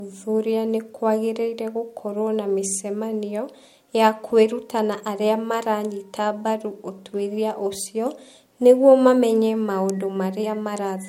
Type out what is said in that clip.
marathuthuria nĩ kwagĩrĩire gũkorũo na mĩcemanio ya kwĩruta na arĩa maranyita mbaru ũtuĩria ũcio nĩguo mamenye maũndũ marĩa